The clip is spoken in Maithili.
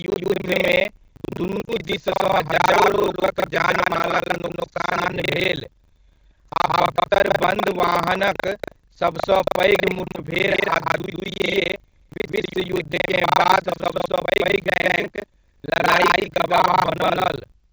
युद्धमे दुनू दिससँ हजारो लोकक जानमालक नोकसान भेल आ बख्तरबंद वाहनक सबसँ पैघ मुठभेड़ आ द्वितीय विश्वयुद्धकेँ बाद सबसँ पैघ टैंक लड़ाइक गवाह बनल।